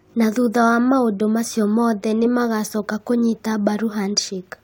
na thutha wa maũndũ macio mothe nĩ magaacoka kũnyita mbaru handshake.